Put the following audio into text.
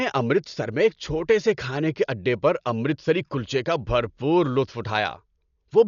نے امرتسر میں ایک چھوٹے سے کھانے کے اڈے پر امرتسری کلچے کا بھرپور لطف اٹھایا۔ وہ